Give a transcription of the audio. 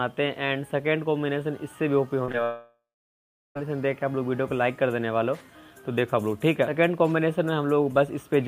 बनाते हैं and second combination इससे भी ओपी होने वाला कॉम्बिनेशन देख के आप लोग वीडियो को लाइक कर देने वालों तो देखो आप लोग ठीक है सेकेंड कॉम्बिनेशन में हम लोग बस इस पर